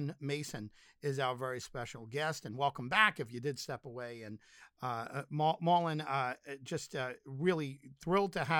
Mason is our very special guest. And welcome back if you did step away. And uh, uh Marlyn, uh, just uh, really thrilled to have